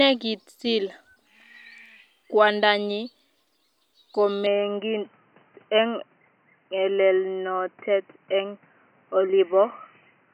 kitil kwandanyi komengid eng ngelelnotet eng olibo